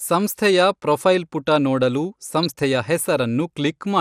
ಸಂಸ್ಥೆಯ ಪ್ರೊಫೈಲ್ ಪುಟ ನೋಡಲು ಸಂಸ್ಥೆಯ ಹೆಸರನ್ನು ಕ್ಲಿಕ್